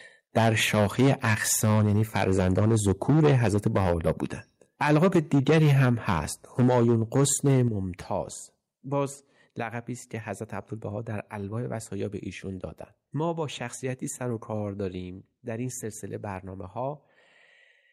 در شاخه اخسان یعنی فرزندان ذکور حضرت بهاولا بودند القاب دیگری هم هست همایون قسن ممتاز باز لقبی است که حضرت عبدالبها در الواح وسایا به ایشون دادند ما با شخصیتی سر و کار داریم در این سلسله برنامه ها